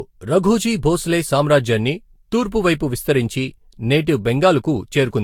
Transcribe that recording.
రఘోజీ భోసలే సామ్రాజ్యాన్ని తూర్పువైపు విస్తరించి, నేటి బెంగాల్కు చేరుకుంది.